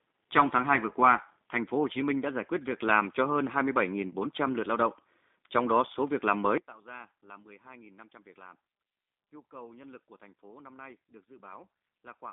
Trong tháng 2 vừa qua, thành phố Hồ Chí Minh đã giải quyết việc làm cho hơn 27.400 lượt lao động, trong đó số việc làm mới tạo ra là 12.500 việc làm. Nhu cầu nhân lực của thành phố năm nay được dự báo là khoảng